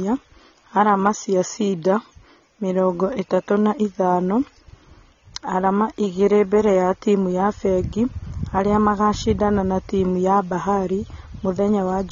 arama cia cider mĩrongo ĩtatũ na ithano arama igĩrĩ mbere ya timũ ya fengi arĩa magashidana na timu ya bahari mũthenya wa